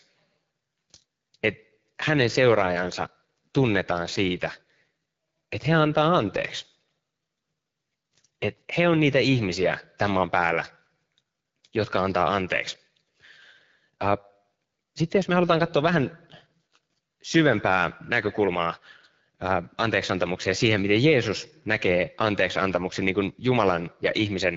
että hänen seuraajansa tunnetaan siitä, että he antaa anteeksi. Että he on niitä ihmisiä tämän maan päällä, jotka antaa anteeksi. Sitten jos me halutaan katsoa vähän syvempää näkökulmaa äh, anteeksiantamukseen siihen, miten Jeesus näkee anteeksiantamuksen niin kuin Jumalan ja ihmisen